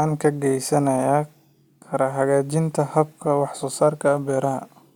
ka geysan kara hagaajinta habka wax soo saarka beeraha.